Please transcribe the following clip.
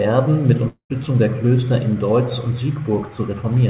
Werden mit Unterstützung der Klöster in Deutz und Siegburg zu reformieren.